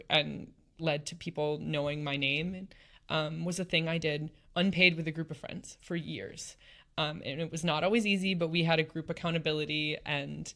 and led to people knowing my name, um, was a thing I did unpaid with a group of friends for years. Um, and it was not always easy, but we had a group accountability. And,